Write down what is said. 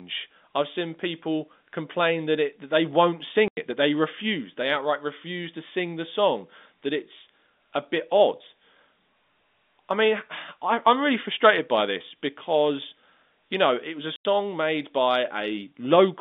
I've seen people complain that it that they won't sing it, that they refuse, they outright refuse to sing the song, that it's a bit odd. I mean, I, I'm really frustrated by this because, you know, it was a song made by a local